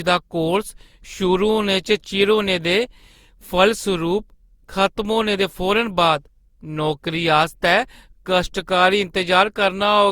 दा कोर्स शुरू होने च चिर होने दे फलसरूप खतम होने दे फौरन बाद नौकरी आस्तै कश्टकारी इंतजार करना